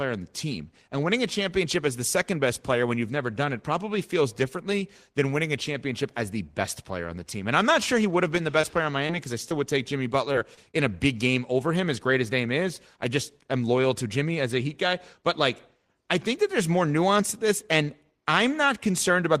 player on the team. And winning a championship as the second best player when you've never done it probably feels differently than winning a championship as the best player on the team. And I'm not sure he would have been the best player on Miami because I still would take Jimmy Butler in a big game over him, as great as name is. I just am loyal to Jimmy as a Heat guy. But like, I think that there's more nuance to this, and I'm not concerned about